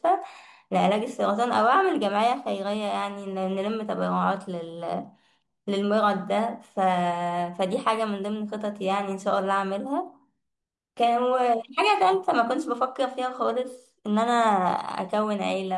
لعلاج السرطان او اعمل جمعية خيرية يعني ن- نلم تبرعات لل... للمرض ده ف... فدي حاجة من ضمن خططي يعني ان شاء الله اعملها كان حاجة تالتة ما كنتش بفكر فيها خالص ان انا اكون عيلة